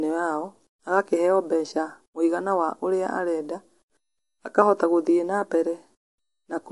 ino yao, agakĩheyo mbeca mũigana wa ũrĩa arenda, akahota gũthiĩ na mbere na